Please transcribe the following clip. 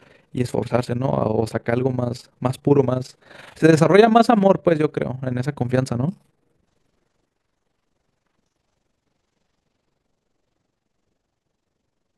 y esforzarse, ¿no? O sacar algo más, más puro, más... Se desarrolla más amor, pues yo creo, en esa confianza, ¿no?